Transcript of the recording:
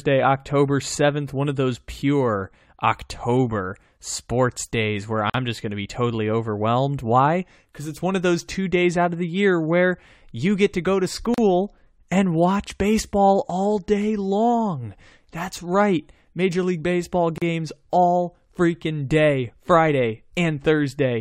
October 7th, one of those pure October sports days where I'm just going to be totally overwhelmed. Why? Because it's one of those two days out of the year where you get to go to school and watch baseball all day long. That's right. Major League Baseball games all freaking day, Friday and Thursday